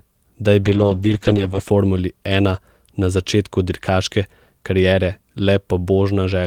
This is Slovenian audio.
da je bilo dirkanje v formuli ena na začetku dirkaške kariere le pobožna